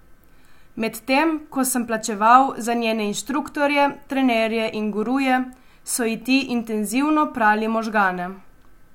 Medtem ko sem plačeval za njene inštruktorje, trenerje in guruje, so ji ti intenzivno prali možgane.